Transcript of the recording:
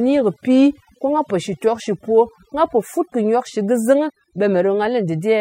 ni kɨ pi. Ko nga pò shɨtok shɨ po, nga pò fut kɨ nyok shɨ gɨzɨng, ɓe mè ɗo nga lɨ dɨde?